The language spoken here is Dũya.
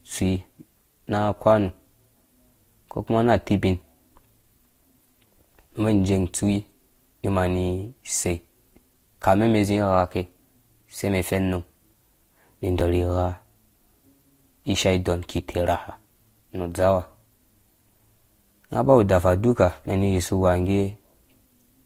tsui na kwan u kokuma na tubin mɛn jɛng tsui ni mani sei kame mɛn zĩ gha ishaa idɔn ki terhaha nu udzau ha nga bawu dafa uka mɛn niyisu wuhangge